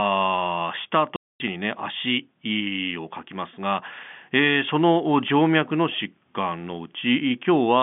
あ、あ下と字にね、足を書きますが、えー、その静脈の疾間のうち今日